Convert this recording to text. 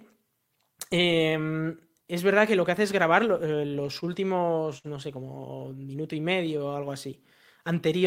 Em, es verdad que lo que hace es grabar eh, los últimos, no sé, como minuto y medio o algo así, anteriores